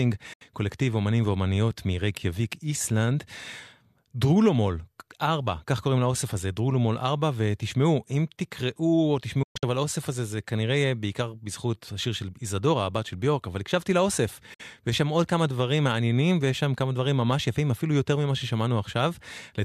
קולקטיב אומנים ואומניות מריק יביק איסלנד. דרולומול, ארבע, כך קוראים לאוסף הזה, דרולומול ארבע, ותשמעו, אם תקראו או תשמעו עכשיו על האוסף הזה, זה כנראה יהיה בעיקר בזכות השיר של איזדורה, הבת של ביורק, אבל הקשבתי לאוסף, ויש שם עוד כמה דברים מעניינים, ויש שם כמה דברים ממש יפים, אפילו יותר ממה ששמענו עכשיו,